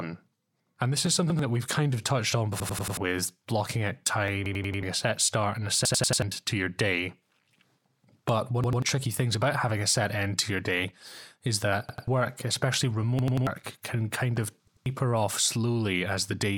done. And this is something that we've kind of touched on before with blocking out time and having a set start and a set end to your day. But one of the tricky things about having a set end to your day is that work, especially remote work, can kind of taper off slowly as the day